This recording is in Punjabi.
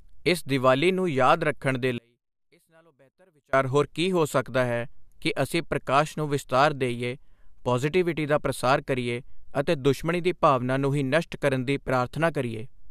ਇਸ ਦੀਵਾਲੀ ਨੂੰ ਯਾਦ ਰੱਖਣ ਦੇ ਲਈ ਇਸ ਨਾਲੋਂ ਬਿਹਤਰ ਵਿਚਾਰ ਹੋਰ ਕੀ ਹੋ ਸਕਦਾ ਹੈ ਕਿ ਅਸੀਂ ਪ੍ਰਕਾਸ਼ ਨੂੰ ਵਿਸਤਾਰ ਦੇਈਏ, ਪੋਜ਼ਿਟੀਵੀਟੀ ਦਾ ਪ੍ਰਸਾਰ ਕਰੀਏ ਅਤੇ ਦੁਸ਼ਮਣੀ ਦੀ ਭਾਵਨਾ ਨੂੰ ਹੀ ਨਸ਼ਟ ਕਰਨ ਦੀ ਪ੍ਰਾਰਥਨਾ ਕਰੀਏ।